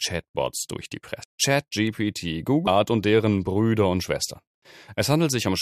Chatbots durch die Presse. ChatGPT, Google, Bart und deren Brüder und Schwestern. Es handelt sich um